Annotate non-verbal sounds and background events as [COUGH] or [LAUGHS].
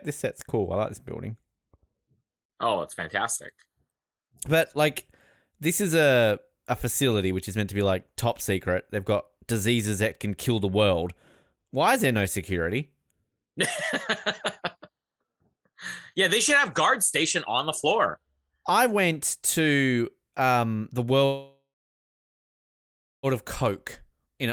This set's cool. I like this building. Oh, it's fantastic. But like this is a a facility which is meant to be like top secret. They've got diseases that can kill the world. Why is there no security? [LAUGHS] yeah, they should have guards stationed on the floor. I went to um, the World of Coke in